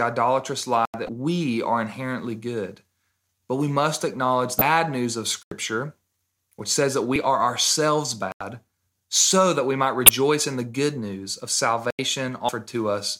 idolatrous lie that we are inherently good, but we must acknowledge the bad news of Scripture, which says that we are ourselves bad, so that we might rejoice in the good news of salvation offered to us